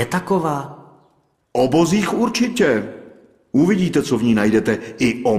taková? O bozích určitě. Uvidíte, co v ní najdete, i o